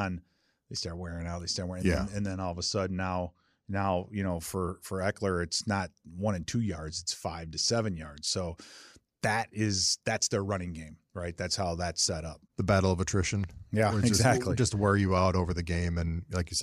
on, they start wearing out. They start wearing, yeah. and, then, and then all of a sudden now, now you know for for Ekeler, it's not one and two yards, it's five to seven yards. So that is that's their running game, right? That's how that's set up. The battle of attrition. Yeah, just, exactly. Just wear you out over the game, and like you